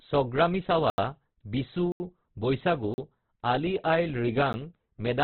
ছগ্ৰামিছাৱা বিচু বৈশাগু আলি য়াই লৃগাং মে